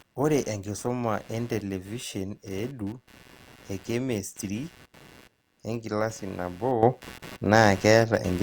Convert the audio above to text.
Ore enkisuma entelevishen e Edu, ekemistri enkilasi nabo, naa keeta